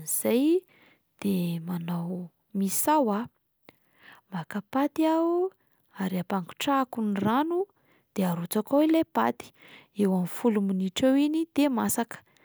izay de manao misao aho, maka paty aho ary ampangotrahako ny rano de arotsako ao ilay paty, eo amin'ny folo minitra eo iny de masaka,